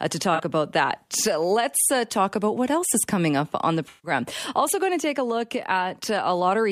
uh, to talk about that. So let's uh, talk about what else is coming up on the program. Also, going to take a look at uh, a lottery